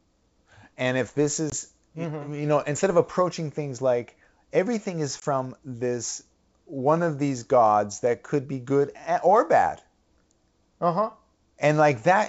And if this is, mm-hmm. you know, instead of approaching things like everything is from this one of these gods that could be good or bad. Uh huh. And like that